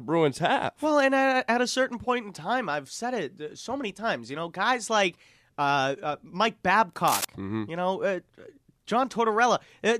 Bruins have. Well, and at, at a certain point in time, I've said it uh, so many times. You know, guys like uh, uh, Mike Babcock, mm-hmm. you know, uh, uh John Tortorella,